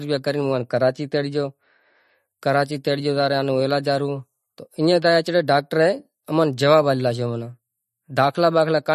ایک باری تو سو باریوں چیاں کریجے؟ ہوے خرچو کاندھ میں پڑے ریو گاڈیوں بند تو منڈییے میں مال شے ماں